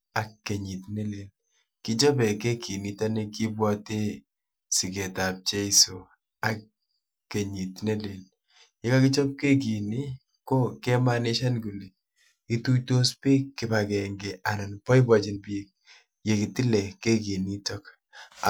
ak kenyiit nelel. Kichobe keki niitoni kibwati sigeet ap cheiso ak kenyiit nelel. Ye kakichob kekiitni ko kemaanishan kole ituitos biik kibagenge anan boiboichini biik yekitile kekiit niitok.